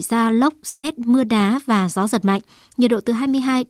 ra lốc, xét, mưa đá và gió giật mạnh, nhiệt độ từ 22